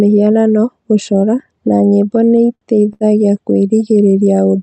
mĩhianano, gũcora, na nyĩmbo nĩ iteithagia kwĩrigĩrĩria